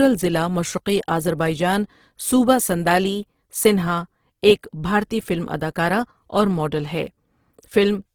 ضلع مشرقی آذربائجان صوبہ سَن٘دالی سِنہا ایک بھارتی فلمی اداکارہ اور ماڈل ہے فلم